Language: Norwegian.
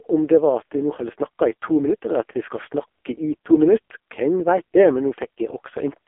Om det var at jeg nå hadde snakka i to minutt, eller at jeg skal snakke i to minutt, hvem vet det, men nå fikk jeg også en